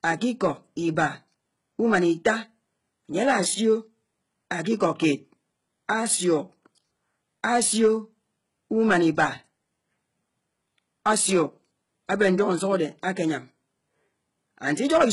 ákíkó íbá ùmán itá, ányé álásiò ákíkó kéd ásùk, ásiò ùmán íbá ásùk ábén ñlógónsùhó ádé ákéyám, ánsídógó